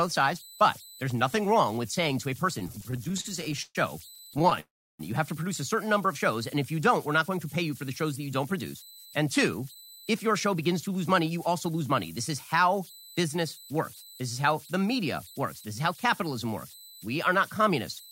both sides, but there's nothing wrong with saying to a person who produces a show, one, you have to produce a certain number of shows, and if you don't, we're not going to pay you for the shows that you don't produce. And two, if your show begins to lose money, you also lose money. This is how business works. This is how the media works. This is how capitalism works. We are not communists.